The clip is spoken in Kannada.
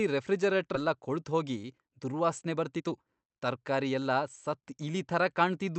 ರೆಫ್ರಿಜರೇಟ್ರಲ್ಲಿರೋ ಎಲ್ಲ ಕೊಳ್ತ್ ಹೋಗಿ ದುರ್ವಾಸ್ನೆ ಬರ್ತಿತ್ತು.. ತರ್ಕಾರಿ ಎಲ್ಲ ಸತ್ತ್ ಇಲಿ ಥರ ಕಾಣ್ತಿದ್ವು.